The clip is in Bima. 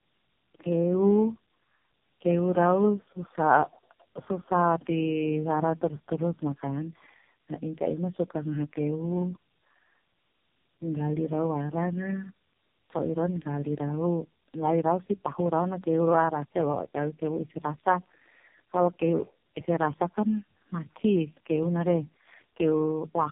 keu rau susah susa wati wara terus terus na kan ndadi ka ima suka ngaha keu nggali rau wara na coi raun nggali rau lai rausi pahu raun keu roa ra ke lao keu ese rasa kalo keu ese rasa kan maci keuna re keu